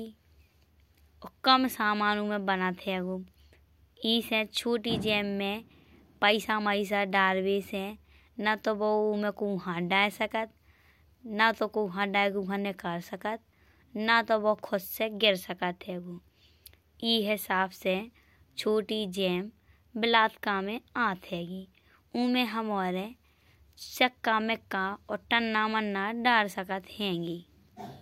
और कम सामान बनत हैंगो। ईसे छोटी जेब में पैसा मैसा दरबे से ना तो वो उमे कोउ हाथ दार सकत। ना तो कोउ हाथ दार उका निकाल सकत ना तो वो खुद से गिर सकत हैंगो। ई हिसाब से छोटी जेब बिलात कामे आत हैंगी। उमे हम और सिक्का मिक्का और तन्ना मन्ना दार सकत हैंगे।